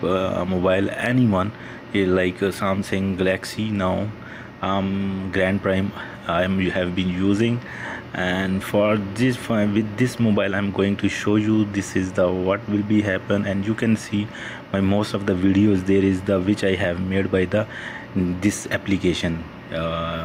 uh, mobile anyone eh, like Samsung Galaxy now um, Grand Prime I have been using and for this for, with this mobile I'm going to show you this is the what will be happen and you can see my most of the videos there is the which I have made by the this application uh,